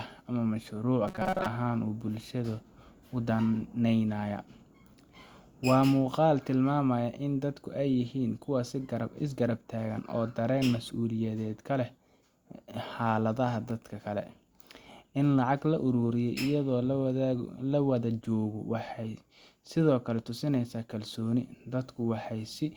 ama mashruuc gaar ah oo bulshada u danaynaya. Waa muuqaal tilmaamaya in dadku ay yihiin kuwo is garab taagan oo dareen mas’uuliyadeed ka leh xaaladda dadka kale. In lacag la ururiyo iyadoo la wada joogo waxay sidoo kale tusinaysaa kalsooni; dadku waxay si